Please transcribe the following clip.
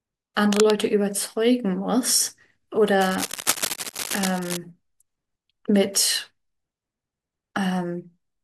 andere Leute überzeugen muss oder ähm, mit ähm,